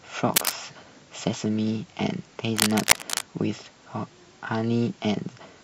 frogs sesame and with honey and